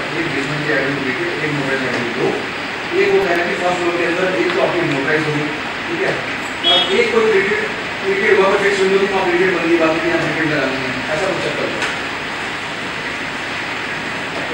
एक बेसमेंट की आइटम देखिए एक मोबाइल आइटम दो एक वो कहना कि फर्स्ट फ्लोर के अंदर एक तो आपकी मोटाइज होगी ठीक है और एक कोई क्रिकेट क्रिकेट हुआ तो फिक्स विंडो की वहाँ क्रिकेट बन गई बाकी यहाँ क्रिकेट लगानी है ऐसा कुछ चक्कर है